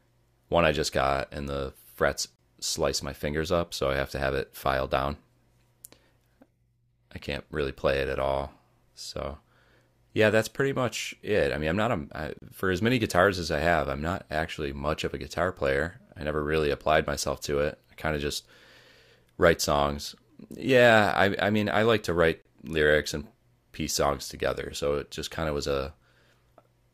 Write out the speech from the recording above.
One I just got, and the frets slice my fingers up, so I have to have it filed down. I can't really play it at all. So yeah, that's pretty much it. I mean, I'm not a I, for as many guitars as I have, I'm not actually much of a guitar player. I never really applied myself to it. I kind of just write songs. Yeah, I I mean, I like to write lyrics and piece songs together. So it just kind of was a